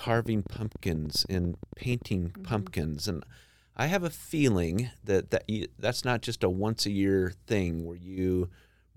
carving pumpkins and painting mm-hmm. pumpkins and I have a feeling that that you, that's not just a once a year thing where you